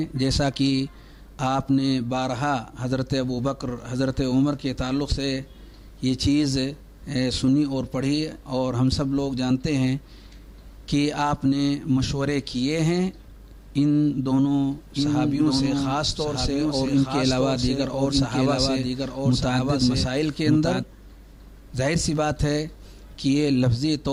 जैसा कि आपने बारहा हज़रत अबू बकर हज़रत उमर के ताल्लुक़ से ये चीज़ सुनी और पढ़ी और हम सब लोग जानते हैं कि आपने मशवरे किए हैं इन दोनों सहाबियों से ख़ास तौर से और इनके अलावा दीगर और सहाबा से मुतद मसाइल के अंदर जाहिर सी बात है कि ये लफ्ज़ी